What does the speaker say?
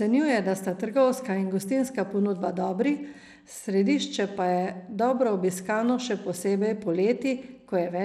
Ocenjuje, da sta trgovska in gostinska ponudba dobri, središče pa je dobro obiskano še posebej poleti, ko je